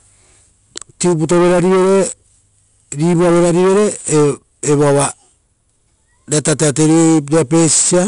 tubeto verarivere rivua verarivere e, evoava vera tateaterivere rera votopiesa,